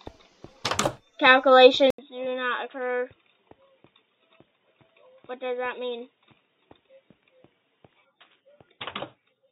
Calculations do not occur. What does that mean?